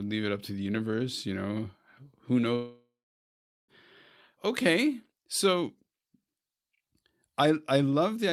leave it up to the universe you know who knows okay so I I love the